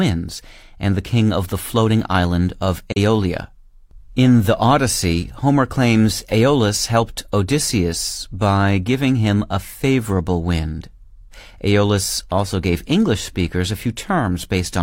winds and the king of the floating island of Aeolia. In the Odyssey, Homer claims Aeolus helped Odysseus by giving him a favorable wind. Aeolus also gave English speakers a few terms based on